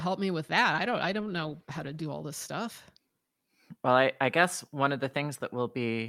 help me with that. I don't I don't know how to do all this stuff. Well, I, I guess one of the things that we'll be